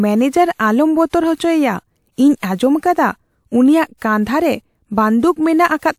Manager ᱟᱞᱚᱢ ᱵᱚᱛᱚᱨ ᱚᱪᱚᱭᱮᱭᱟ ᱾ ᱤᱧ ᱟᱸᱡᱚᱢᱟᱠᱟᱫᱟ ᱩᱱᱤᱭᱟᱜ ᱠᱟᱸᱫᱷᱟᱨᱮ ᱵᱟᱹᱫᱩᱠ ᱢᱮᱱᱟᱜ ᱟᱠᱟᱫ